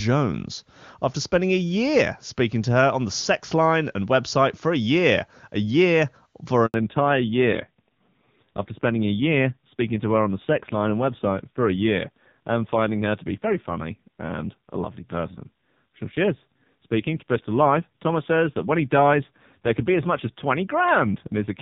Jones. After spending a year speaking to her on the sex line and website for a year, a year for entire year after spending a year speaking to her on the sex line and website for a year and finding her to be very funny and a lovely person. I'm sure she is. Speaking to Bristol Live, Thomas says that when he dies, there could be as much as 20 grand in his